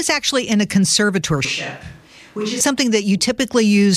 was actually in a conservatorship, which is something that you typically use